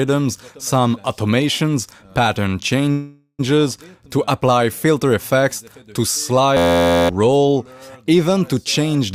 rhythms, some automations, pattern changes, to apply filter effects, to slice, roll, even to change